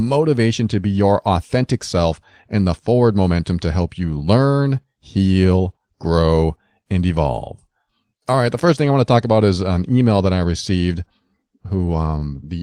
motivation to be your authentic self, and the forward momentum to help you learn, heal, grow, and evolve. All right, the first thing I want to talk about is an email that I received who um, the